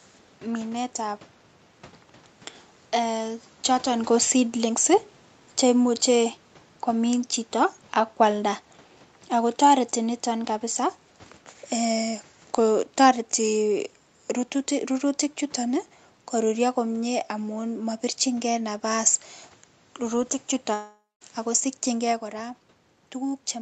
minetab eeh choton ko seedlings chemuche komin chito ak kwalda ak kotoreti niton kabisa ko toreti rurutik chuton koruryo komie amun mobirchinge nabas rurutik chuton ak kosikying'e kora tukuk